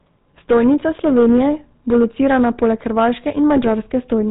Stojnica Slovenije bo locirana poleg hrvaške in madžarske